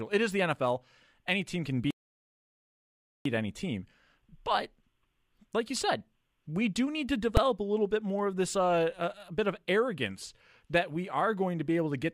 It is the NFL. Any team can beat any team. But like you said, we do need to develop a little bit more of this uh, a, a bit of arrogance that we are going to be able to get